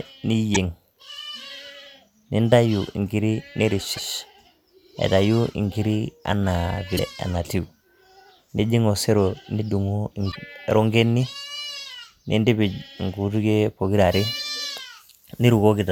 niyieng'. Nintayu inkiri nirishirish, aitayu inkirik enaa natiu. Nijing' osero nidung'u rongeni, nintipij inkutukie pokirare, nirukoki